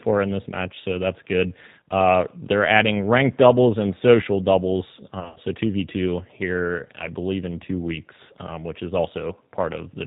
for in this match, so that's good. Uh, they're adding ranked doubles and social doubles, uh, so two v two here, I believe, in two weeks, um, which is also part of the